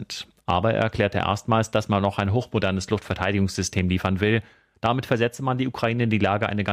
sind. Aber er erklärte erstmals, dass man noch ein hochmodernes Luftverteidigungssystem liefern will. Damit versetze man die Ukraine in die Lage, eine